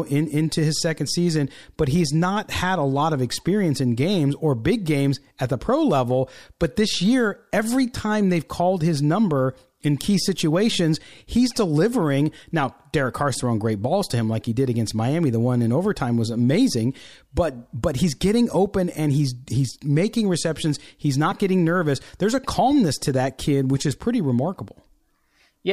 in, into his second season, but he's not had a lot of experience in games or big games at the pro level. But this year, every time they've called his number, in key situations, he's delivering. Now, Derek Carr's throwing great balls to him like he did against Miami. The one in overtime was amazing, but but he's getting open and he's he's making receptions. He's not getting nervous. There's a calmness to that kid which is pretty remarkable. Yeah,